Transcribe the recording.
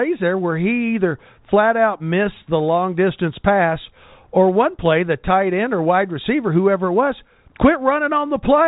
plays there where he either flat out missed the long distance pass or one play, the tight end or wide receiver, whoever it was, quit running on the play.